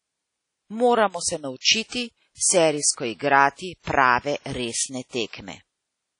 Moramo se naučiti serijsko igrati prave, resne tekme.